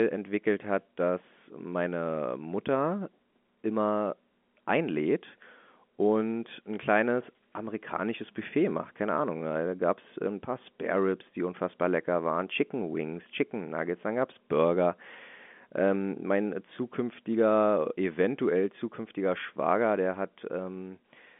entwickelt hat, dass meine Mutter immer einlädt und ein kleines amerikanisches Buffet macht. Keine Ahnung. Ne? Da gab es ein paar Spare Ribs, die unfassbar lecker waren, Chicken Wings, Chicken Nuggets, dann gab es Burger. Ähm, mein zukünftiger, eventuell zukünftiger Schwager, der hat ähm,